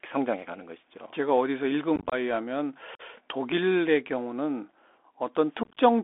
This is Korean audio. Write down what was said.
성장해 가는 것이죠. 제가 어디서 읽은 바에 하면 독일의 경우는 어떤 특정